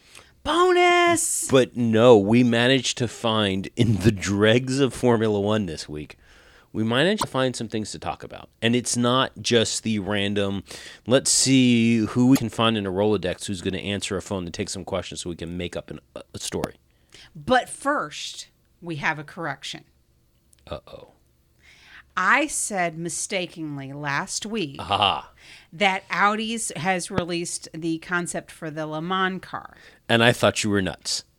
Bonus! But no, we managed to find in the dregs of Formula One this week, we managed to find some things to talk about. And it's not just the random, let's see who we can find in a Rolodex who's going to answer a phone to take some questions so we can make up an, a story. But first, we have a correction. Uh oh. I said mistakenly last week ah. that Audi's has released the concept for the Le Mans car. And I thought you were nuts.